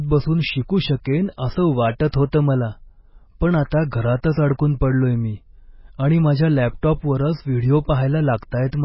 बसून शिकू शकेन असं वाटत होतं मला, पण आता घरातच अडकून पडलोय मी आणि माझ्या लॅपटॉपवरच व्हिडिओ पाहायला लागताहेत